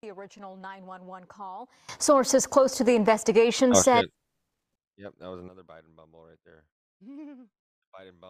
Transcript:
The original 911 call. Sources close to the investigation oh, said. Shit. Yep, that was another Biden bumble right there. Biden